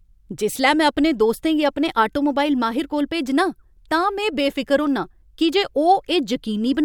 जिसलै में अपने दोस्तें गी अपने ऑटोमोबाइल माहिर कोल भेजना आं तां में बेफिकर होन्नां की जे ओह् एह् जकीनी